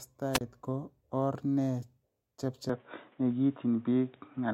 kabarastaet ko or ne chebchep ne kiityin biik